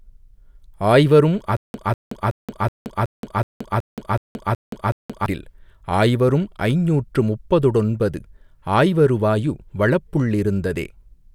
ஆய்வரும் சொல்லிடில் ஆய்வரும் ஐஞ்நூற்று முப்பதொடொன்பது ஆய்வருவாயு வளப்புள்ளிருந்ததே.